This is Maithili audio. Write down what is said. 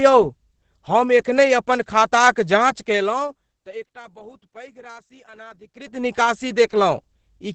यौ, हम एखनहि अपन खाताक जाँच कयलहुँ तँ एकटा बहुत पैघ राशि अनधिकृत निकासी देखलहुँ। ई